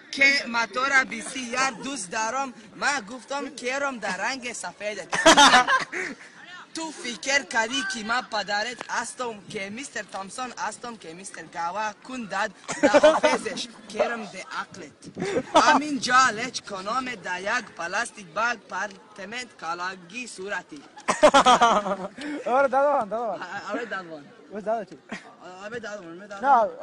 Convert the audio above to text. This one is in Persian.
که ما تو را بیسی یار دوست دارم ما گفتم که رم در رنگ سفید فکر کردی که ما پدرت هستم که میستر تامسون هستم که میستر گاوا کن داد حافظش کرم ده عقلت همین جا لچ کنام دایگ یک پلاستیک بال پارتمنت کالاگی صورتی آره دادوان دادوان آره دادوان بس دادو چی نه،